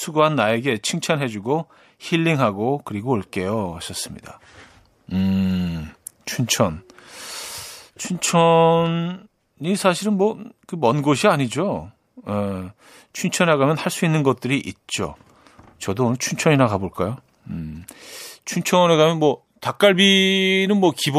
수고한 나에게 칭찬해주고 힐링하고 그리고 올게요 하셨습니다. 음, 춘천. 춘천이 사실은 뭐 그 먼 곳이 아니죠. 어, 춘천에 가면 할 수 있는 것들이 있죠. 저도 오늘 춘천이나 가볼까요? 음, 춘천에 가면 뭐 닭갈비는 뭐 기본으로